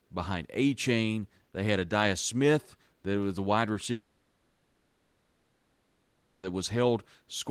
behind Achane. They had Adiah Smith. That was the wide receiver that was held